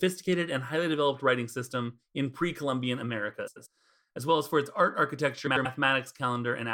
sophisticated and highly developed writing system in pre Columbian Americas, as well as for its art, architecture, mathematics, calendar, and